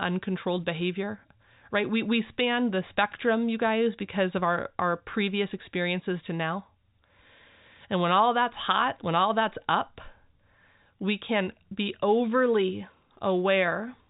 uncontrolled behavior. Right? We, we span the spectrum, you guys, because of our, our previous experiences to now. And when all that's hot, when all that's up, we can be overly aware